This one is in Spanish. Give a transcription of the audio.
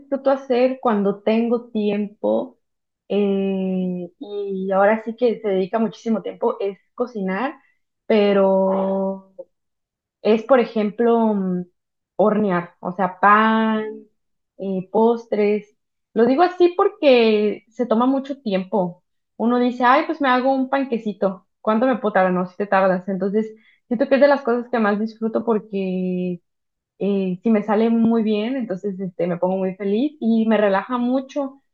disfruto hacer cuando tengo tiempo, eh, y ahora sí que se dedica muchísimo tiempo, es cocinar, pero es, por ejemplo, mm, hornear, o sea, pan, eh, postres. Lo digo así porque se toma mucho tiempo. Uno dice, ay, pues me hago un panquecito. ¿Cuánto me puedo tardar? No, si te tardas. Entonces, siento que es de las cosas que más disfruto porque eh, si me sale muy bien, entonces este, me pongo muy feliz y me relaja mucho